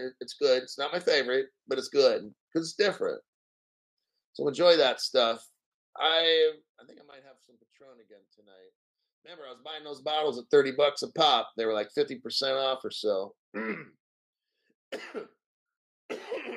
it's good. It's not my favorite, but it's good because it's different. So enjoy that stuff. I I think I might have some Patron again tonight remember I was buying those bottles at 30 bucks a pop. They were like 50% off or so. 1970